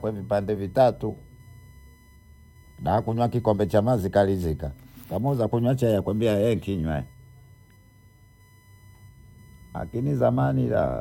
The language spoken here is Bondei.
vipande vitatu nakunywa kikombe cha mazi karidhikamkazi kunywa chai kawambia ee kinywa lakini zamani